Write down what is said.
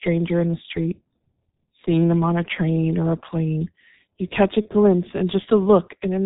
stranger in the street, seeing them on a train or a plane. You catch a glimpse and just a look, and in